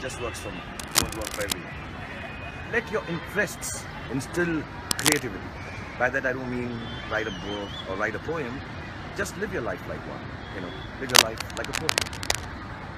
just works for me. It won't work for everyone. Let your interests instill creativity. By that I don't mean write a book or write a poem. Just live your life like one. You know, live your life like a poet.